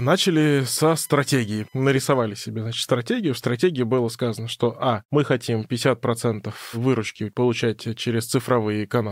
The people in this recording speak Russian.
Начали со стратегии. Нарисовали себе, значит, стратегию. В стратегии было сказано, что, а, мы хотим 50% выручки получать через цифровые каналы,